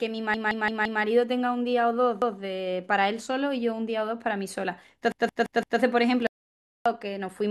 que mi marido tenga un día o dos de, para él solo y yo un día o dos para mí sola. Entonces, por ejemplo, pasado que nos fuimos